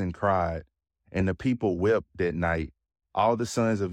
and cried, and the people wept that night. All the sons of